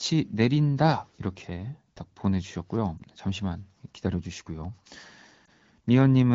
내린다 이렇게 딱 보내주셨고요. 잠시만 기다려주시고요. 미연님은